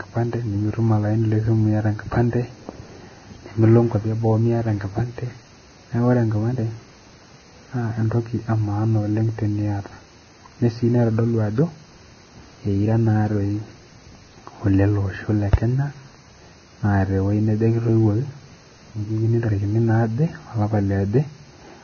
enkipande nimitum olaini le simu miata enkipande nemilo nkeapi eboo miatabenkipande neaku ore enkipande na entoki maana oleng teniniata ninye ai naitodolu ajo ira. Ololosho le kenya na tewoi naje kitoiwuoki ntarikini naaje alapa liaje